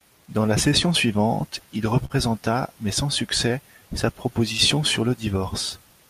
Dans la session suivante, il représenta, mais sans succès, sa proposition sur le divorce.